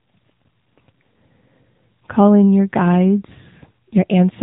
Call in your guides, your